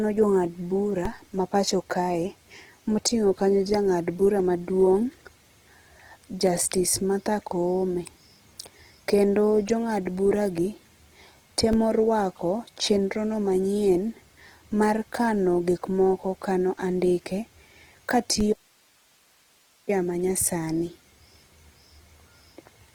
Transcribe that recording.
jo ng'ad bura ma pacho kae. Moting'o kanyo jang'ad bura maduong' Justice Martha Koome. Kendo jong'ad bura gi, temo rwako chenro no manyien mar kano gik moko kano andike ka tiyo ma nyasani.